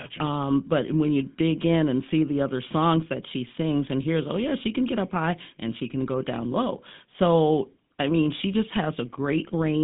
Gotcha. Um, but when you dig in and see the other songs that she sings and hears, oh yeah, she can get up high and she can go down low. So I mean, she just has a great range